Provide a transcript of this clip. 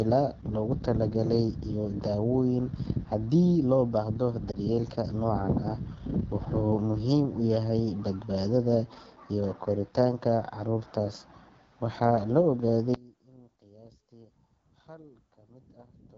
loogu tala galay, iyo daawooyin haddii loo baahdo. Daryeelka noocan ah wuxuu muhiim u yahay badbaadada iyo koritaanka carruurtaas. Waxaa la ogaaday in qiyaastii hal ka mid ah